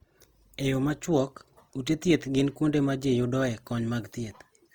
E yo machuok: Ute thieth gin kuonde ma ji yudoe kony mag thieth